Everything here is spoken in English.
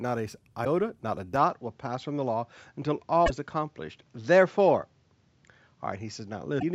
not a iota, not a dot will pass from the law until all is accomplished. Therefore, all right, he says, now listen, you